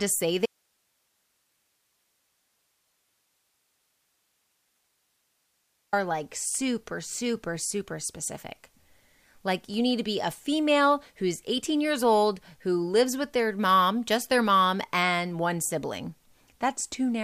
to say that are like super, super, super specific. Like, you need to be a female who's 18 years old, who lives with their mom, just their mom, and one sibling. That's too